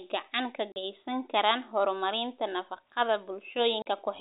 gacan ka geysan karaan horumarinta nafaqada bulshooyinka ku